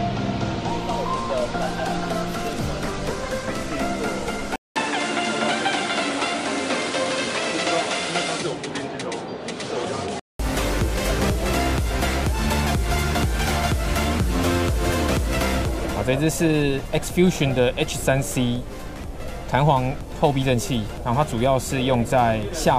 这是 X Fusion 的 H3C 弹簧后避震器，然后它主要是用在下